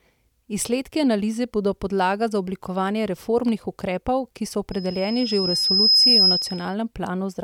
Izsledki analize bodo podlaga za oblikovanje reformnih ukrepov, ki so opredeljeni že v resoluciji o nacionalnem planu